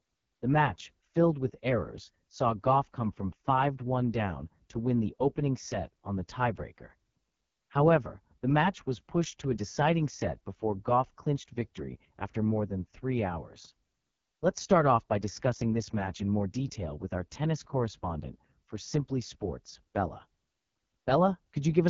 The match, filled with errors, saw Gauff come from 5 1 down to win the opening set on the tiebreaker. However, the match was pushed to a deciding set before Gauff clinched victory after more than three hours. Let's start off by discussing this match in more detail with our tennis correspondent for Simply Sports, Bella. Bella, could you give